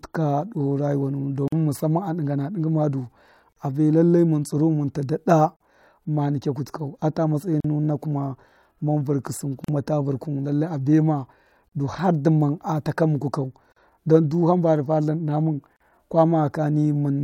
ka doo rayuwa nunu domun misamma a dṫngana dṫngṫ madu abai lallai mun ta dada ma nikay kutu kau, ata matsaji nuwun na vṫrkṫ sṫn kuma tṫ dṫ vṫrkuwun lallai abai ma har dṫ man a taka muku kau don du hamba dṫ fara tlṫn ṫna mun